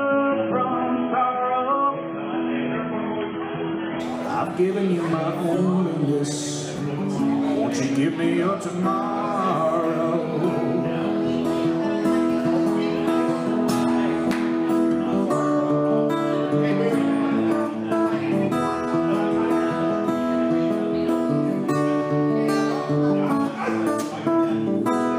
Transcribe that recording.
Giving you my only this. Won't you give me your tomorrow?